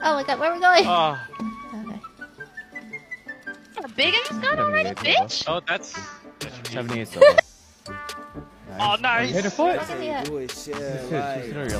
Ah. oh my god, where are we going? Oh. Okay. How big I just already, bitch? Oh, that's... 78 so nice. Oh, nice! Oh, you hit a foot! Just to your